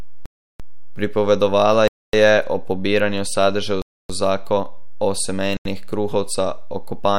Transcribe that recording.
Pripovedovala je o pobiranju sadežev zako, o semenih kruhovca, o kopanju